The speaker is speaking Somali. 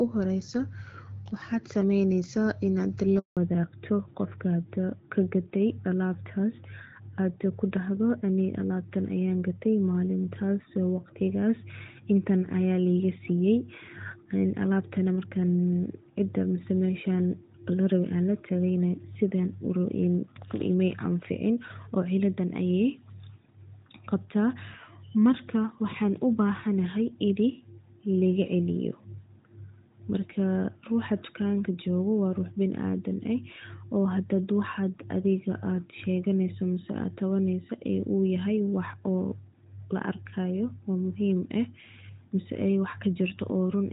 u horeyso waxaad sameyneysa inaad la wadaagto qofkaad ka gate alabtaas aad ku dahdo ani alaabtaas ayaan gate malintaas intan ayaa liiga siiya, alabtana maay i anfacin, waxaan ubahanahay in liiga celiyo, ruuxa tukanka joogo waa biniadam, waxaad katabaneyso haduu yahay wax muuqdo